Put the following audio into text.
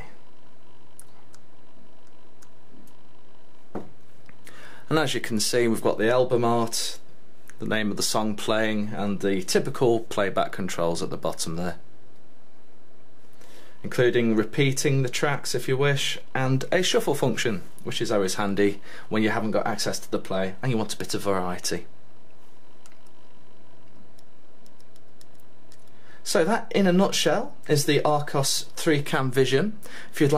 And as you can see, we've got the album art, the name of the song playing, and the typical playback controls at the bottom there. Including repeating the tracks if you wish, and a shuffle function, which is always handy when you haven't got access to the play and you want a bit of variety. So that, in a nutshell, is the ARCHOS 3 Cam Vision. If you'd